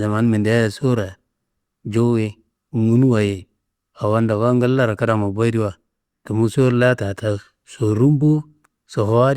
zaman mindea sowurra jewu ye ngunuwa ye, awo ndokon ngalla kedamu boyediwa tumu sowur la da sowurum bo, sofowo adi